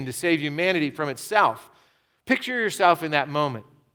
to save humanity from itself. Picture yourself in that moment.